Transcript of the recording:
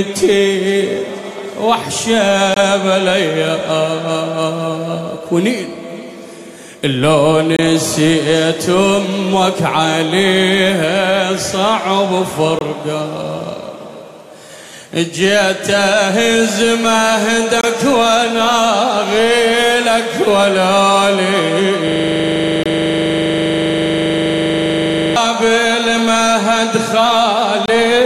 وحشة بلياك ونيت لو نسيت امك عليها صعب فرقا جيت اهز مهدك وانا غيلك ولا لي المهد خالي